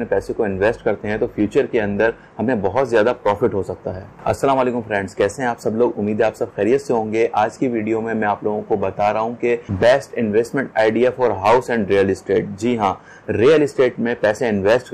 पैसे को इन्वेस्ट करते हैं तो फ्यूचर के अंदर हमें बहुत ज़्यादा प्रॉफिट हो सकता है अस्सलाम वालेकुम फ्रेंड्स कैसे हैं आप सब लोग उम्मीद है आप सब खैरियत से होंगे आज की वीडियो में मैं आप लोगों को बता रहा हूँ कि best investment idea for house and real estate जी हाँ रियल इस्टेट में पैसे इन्वेस्ट